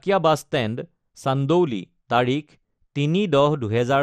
bus stand, Chandauli, তাৰিখ ০৩ ১০ ২০২২